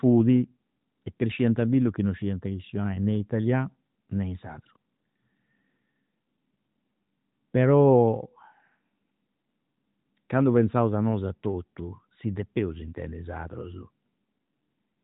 fut e cresciant fillus chi non scidiant chistionai nè italianu nè in sardu. però candu pensaus a nos'a totu si depeus intendi sardus,